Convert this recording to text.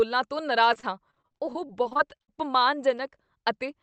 ਬੋਲਾਂ ਤੋਂ ਨਾਰਾਜ਼ ਹਾਂ। ਉਹ ਬਹੁਤ ਅਪਮਾਨਜਨਕ ਅਤੇ